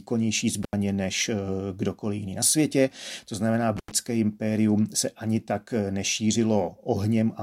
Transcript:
výkonnější zbraně než eh, kdokoliv jiný na světě. To znamená, britské impérium evangelium se ani tak eh, nešířilo ohněm a